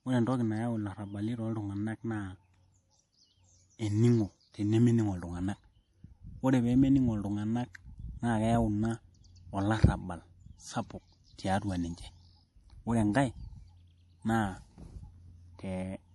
ore entoki nayau ilarabali tooltung'anak naa ening'o tenemening'o iltung'anak ore peemening'o iltung'anak naa keeyau ina olarabal sapuk tiatua ninche ore enkae naa ee